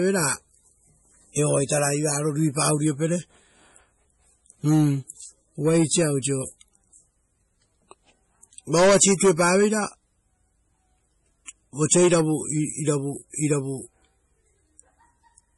ra evoa ragai varo ruipa uriopere m- uva eisia oisio vosa iravu